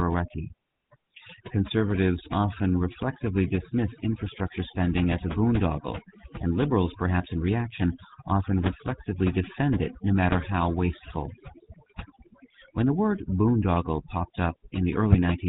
Surowiecki. Conservatives often reflexively dismiss infrastructure spending as a boondoggle, and liberals, perhaps in reaction, often reflexively defend it no matter how wasteful. When the word boondoggle popped up in the early